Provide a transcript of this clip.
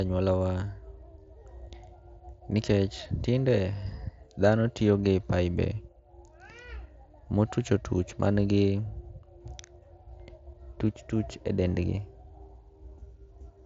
anyuola wa nikech tinde dhano tiyo gi pibe motuch otuch manigi tuch tuch e dendgi.